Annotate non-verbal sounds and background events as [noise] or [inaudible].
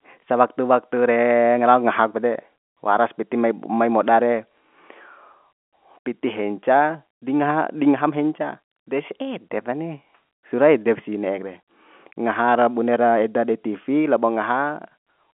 sawaktu waktu re lao ngahak pede waras piti [hesitation] mai moda re piti henca di ngaha [hesitation] di ngaham henca desi edep rani sura edep sih ne'ek re ngaha ra bune ra ede dei tivi labo ngaha